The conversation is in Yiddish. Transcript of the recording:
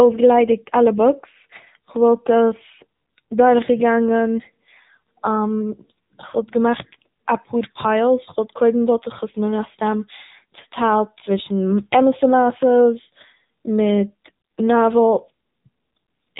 אויסגעליידיגט אלע בוקס, כ'וואלט עס דורכגעגאנגען, כ'וואלט געמאכט א פאר פייעלס, כ'וואלט קודם מן הסתם צעטיילט צווישן אמת'ע מעשיות מיט נאוועל